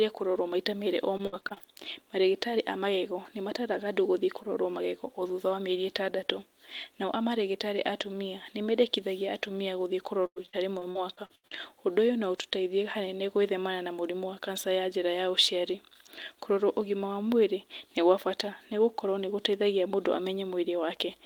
kũrorwo maita merĩ o mwaka, marĩgĩtarĩ a magego nĩ mataraga andũ gũthiĩ kũrorwo magego o thutha wa mĩeri ĩtandatũ, nao a marĩgĩtarĩ a atumia, nĩ mendekithagia atumia gũthiĩ kũrorwo rita rĩmwe mwaka, ũndũ ũyũ no ũtũteithie hanene gwĩthemana na kanica ya njĩra ya ũciari, kũrorwo ũgima wa mwĩrĩ nĩ gwabata nĩ gũkorwo nĩ gũteithagia mũndũ amenye mwĩrĩ wake,